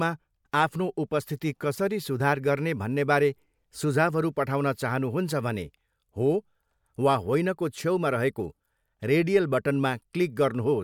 आफ्नो उपस्थिति कसरी सुधार गर्ने भन्नेबारे सुझाउहरू पठाउन चाहनुहुन्छ भने 'हो' वा 'होइन' को छेउमा रहेको रेडियल बटनमा क्लिक गर्नुहोस्।